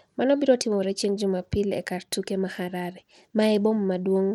Mano biro timore chienig' Jumapil e kar tuke mani Harare, ma eniboma maduonig'